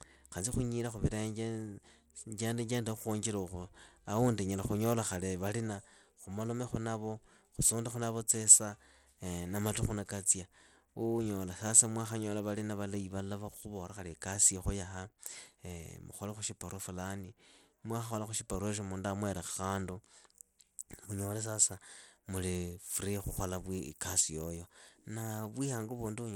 lekha nzi khunyirakhu vilenje njendenjendekhu khuunjiraukhu. awundi nyala khunyola khali valina, khumolomekhu navo, khusundekhu navo tsisaa na matukhu katsia. Unyola sasa mwakhanyola valina valahi vala va khuvola khali ikasi ilikhu yaha. mukholekhu shiparua fulani, mwakhakholakhu shiparuesho mundu avaerekhu khandu, munyole sasa uli free khukhola ikasi yoyo. Na vuyangu vundi